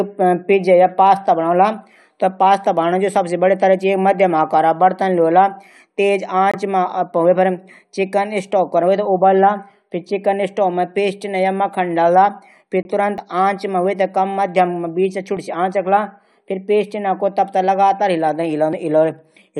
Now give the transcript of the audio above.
पिजा या पास्ता बणौला पास्ता बणानो जू सबसे बढ़िया तरीका चा मध्यम आकारो बर्तन लियोल्या तेज आंच मा चिकन स्टोव मा वेथे उबला फिर स्टेवो मा मक्खन पेस्ट डला फिर वेथै कम आंच मां रखला तब तक पेस्टिला थे लगातार हिलोला